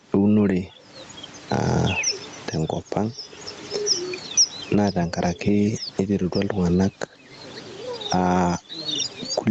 eunore tenkopang naa tengaraki eiterutwa ltunganak